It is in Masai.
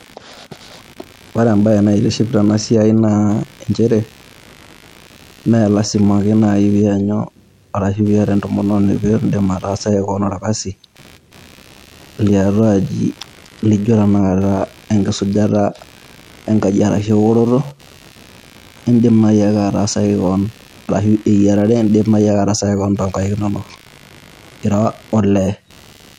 Ore ebae neitiship tena siai naa enchere, Maa lasima ake nayii ashu pee iyanyu entomononi pee eyasaki keon orkasi laijio tanakata enkisujata engaji ashu eworoto, eedim naaji ake ataasaki keon ashu iidim ake ataasaki kewan too Nkaik enonok ira olee